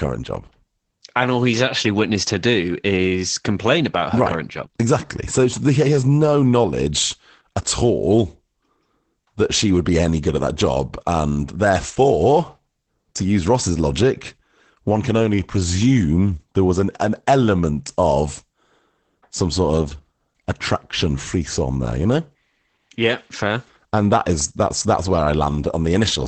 current job. And all he's actually witnessed her do is complain about her right. current job. Exactly. So he has no knowledge at all that she would be any good at that job. And therefore, to use Ross's logic, one can only presume there was an, an element of some sort of attraction frisson there, you know? Yeah, fair. And that is that's that's where I land on the initial